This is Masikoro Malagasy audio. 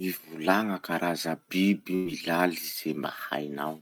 Mivolagna karaza biby milaly ze mba hainao.